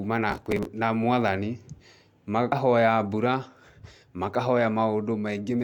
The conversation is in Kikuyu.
kuuma na, na Mwathani, makahoya mbura, makahoya maũndũ maingĩ